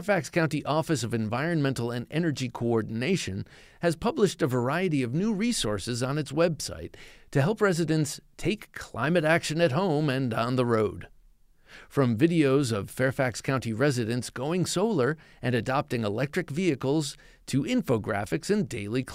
Fairfax County Office of Environmental and Energy Coordination has published a variety of new resources on its website to help residents take climate action at home and on the road. From videos of Fairfax County residents going solar and adopting electric vehicles to infographics and daily